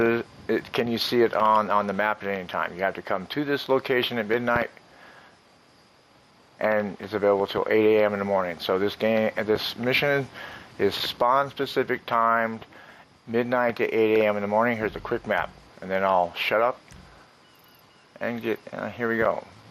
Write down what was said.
does it, can you see it on, on the map at any time. You have to come to this location at midnight, and it's available till 8 a.m. in the morning. So this game, this mission is spawn-specific timed, midnight to 8 a.m. in the morning. Here's a quick map, and then I'll shut up and get, uh, here we go.